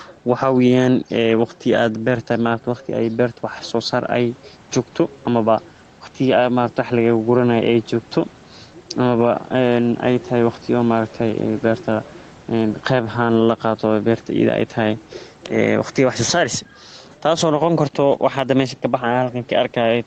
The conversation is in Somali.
waxaa weyan waqti berta wax sosar ee jogto amawa waqtiga wax laga guranaye ee jogto amawa ee tahay waqtiga wax laga guranaye ee tahay qeb ahan laqato ee tahay tas oo ee tahay horto waxa kabaxayo